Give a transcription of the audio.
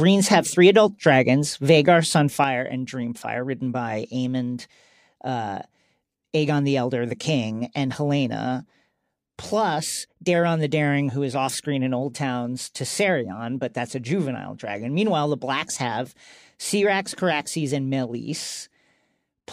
Greens have three adult dragons: Vhagar, Sunfyre, and Dreamfyre, ridden by Aemond, uh, Aegon the Elder, the King, and Helaena plus Daeron the Daring, who is off screen in Oldtown's to Tessarion, but that's a juvenile dragon. Meanwhile, the blacks have Syrax, Caraxes, and Meleys,